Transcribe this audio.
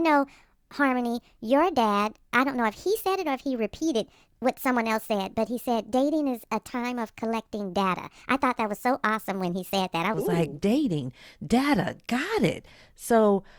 know Harmony, your dad, I don't know if he said it or if he repeated what someone else said, but he said dating is a time of collecting data. I thought that was so awesome when he said that. I was Ooh. like, dating, data, got it. So,